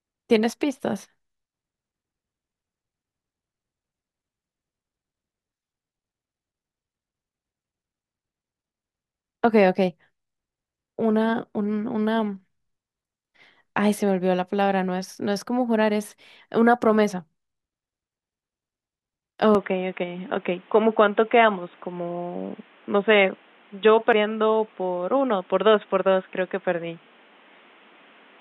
¿Tienes pistas? Ok, ok. Una, un, una. Ay, se me olvidó la palabra. No es, no es como jurar, es una promesa. Ok, ok, ok. ¿Cómo cuánto quedamos? Como, no sé, yo perdiendo por uno, por dos, por dos, creo que perdí.